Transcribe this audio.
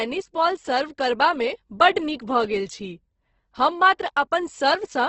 Tennis ball serve करबामे बड्ड नीक भऽ गेल छी। हम मात्र अपन सर्वसँ